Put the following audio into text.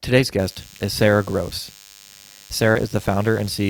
Today's guest is Sarah Gross. Sarah is the founder and CEO